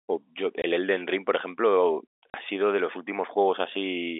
O yo, el Elden Ring, por ejemplo, ha sido de los últimos juegos así